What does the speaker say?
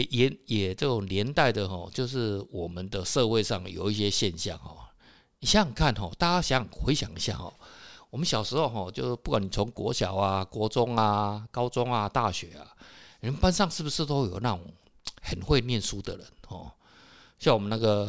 也也这种年代的哈，就是我们的社会上有一些现象哈。你想想看哈，大家想想回想一下哈，我们小时候哈，就是不管你从国小啊、国中啊、高中啊、大学啊，你们班上是不是都有那种很会念书的人哦？像我们那